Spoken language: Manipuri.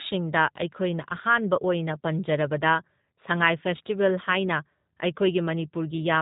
ꯊꯕꯛꯁꯤꯡꯗ ꯑꯩꯈꯣꯏꯅ ꯑꯍꯥꯟꯕ ꯑꯣꯏꯅ ꯄꯟꯖꯔꯕꯗ ꯁꯉꯥꯏ ꯐꯦꯁꯇꯤꯚꯦꯜ ꯍꯥꯏꯅ ꯑꯩꯈꯣꯏꯒꯤ ꯃꯅꯤꯄꯨꯔꯒꯤ